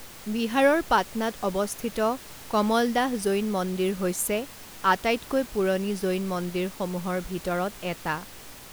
বিহাৰৰ পাটনাত অৱস্থিত কমলদাহ জৈন মন্দিৰ হৈছে আটাইতকৈ পুৰণি জৈন মন্দিৰসমূহৰ ভিতৰত এটা।